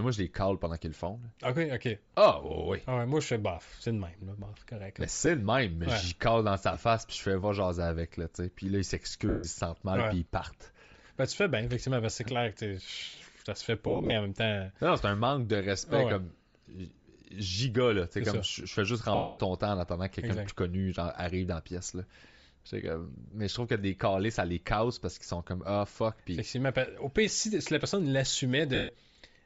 moi, je les call pendant qu'ils le font. Ah, ok, ok. Ah, ouais oui. Ah, ouais, moi, je fais baf. C'est le même, là, baf correct. Mais c'est le même. mais J'y colle dans sa face, puis je fais va jaser avec, là, tu sais. Puis là, ils s'excusent, se sentent mal, puis ils partent. Ben, tu fais bien, effectivement, parce que c'est clair que ça se fait pas, mais en même temps. Non, non c'est un manque de respect, comme giga, là. Tu comme je fais juste remplir ton temps en attendant que quelqu'un de plus connu genre, arrive dans la pièce, là. Mais je trouve que des calés, ça les casse parce qu'ils sont comme ah fuck. Pis... Effectivement. Au pire, si, la personne l'assumait de